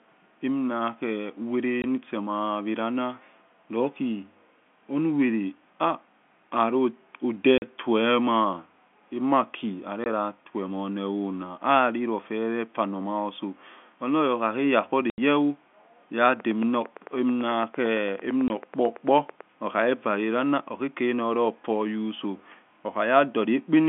eminakhe uwele nitsemawela na lohohonuweleha harode tuel ma emaki arolatuel ma wanevona halilofelo kfanomauso onoya hohaheyahore yevo oyajemina okpokpo hohakhe varewalana huhekhe norokforya uso huhaya duliwekpini